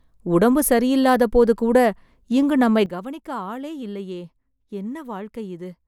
உடம்பு சரியில்லாதபோது கூட இங்கு நம்மை கவனிக்க ஆளே இல்லையே.. என்ன வாழ்க்கை இது